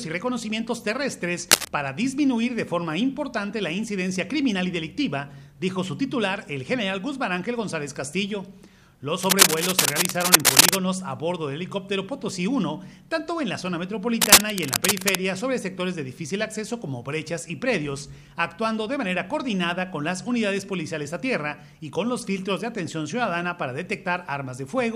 y reconocimientos terrestres para disminuir de forma importante la incidencia criminal y delictiva, dijo su titular, el general Guzmán Ángel González Castillo. Los sobrevuelos se realizaron en polígonos a bordo del helicóptero Potosí 1, tanto en la zona metropolitana y en la periferia, sobre sectores de difícil acceso como brechas y predios, actuando de manera coordinada con las unidades policiales a tierra y con los filtros de atención ciudadana para detectar armas de fuego,